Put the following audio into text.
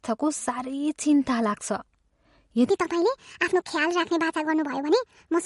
साह्रै चिन्ता लाग्छ। यदि तपाईँले आफ्नो ख्याल राख्ने बाचा गर्नुभयो भने म